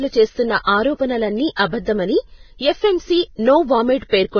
చేస్తున్న ఆరోపణలన్నీ అబద్ధమని ఎఫ్ఎంసి నోవామెడ్